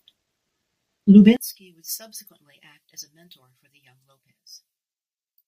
Lubinsky would subsequently act as a mentor for the young Lopez.